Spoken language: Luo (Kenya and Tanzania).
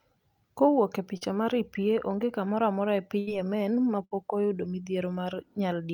kowuok e picha mar EPA, Onge kamoramora e piny Yemen ma pok oyudo midhiero mar nyaldiema